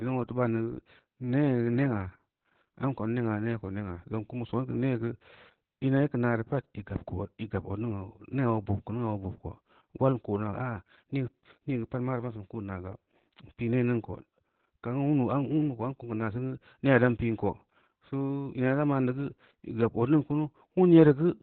re bufu ban neu geu neu ningna amko n nengna, nee ko nengna, zong kumbeu geu neegu ina ī keu naareu pad i gab keu admingna nea oo ko nea oo bob ko, ulad n ko’naa a’a nii geu mara ma sin ko’n naa ga, n pi’ nel ningn ko’ kam geu wundu ko n kum geu naa ga, nla dam pi’n ko, soo, ina nira mu’n neu geu i gab obning kunu wun nyereu geu